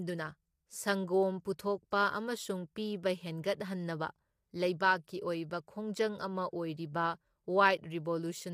ꯁꯪꯒꯣꯝ ꯄꯨꯊꯣꯛꯄ ꯑꯃꯁꯨꯡ ꯄꯤꯕ ꯍꯦꯟꯒꯠꯍꯟꯅꯕ ꯂꯩꯕꯥꯛꯀꯤ ꯑꯣꯏꯕ ꯈꯣꯡꯖꯪ ꯑꯃ ꯑꯣꯏꯔꯤꯕ ꯋꯥꯏꯠ ꯔꯦꯚꯣꯂ꯭ꯌꯨꯁꯟꯁꯨ